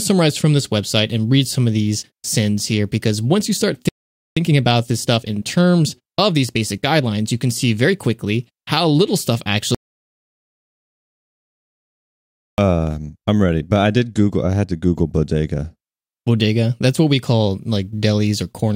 to summarize from this website and read some of these sins here, because once you start thinking about this stuff in terms of these basic guidelines, you can see very quickly how little stuff actually Um, I'm ready, but I did Google. I had to Google bodega. Bodega. That's what we call like delis or corner